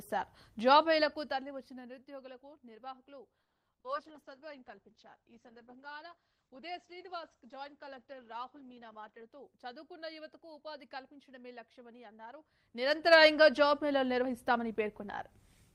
అందజేశారు జాబ్ వేలకు తరలివచ్చిన నిరుద్యోగులకు నిర్వాహకులు భోజన సదుపాయం కల్పించారు ఈ సందర్భంగా ఉదయ శ్రీనివాస్ జాయింట్ కలెక్టర్ రాహుల్ మీనా మాట్లాడుతూ చదువుకున్న యువతకు ఉపాధి కల్పించడమే లక్ష్యమని అన్నారు నిరంతరాయంగా జాబ్ మేళలు నిర్వహిస్తామని పేర్కొన్నారు